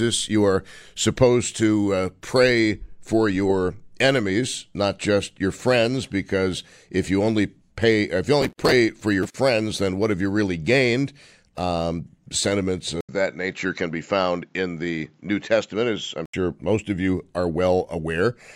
you are supposed to uh, pray for your enemies, not just your friends, because if you only pay, if you only pray for your friends, then what have you really gained? Um, sentiments of that nature can be found in the New Testament, as I'm sure most of you are well aware.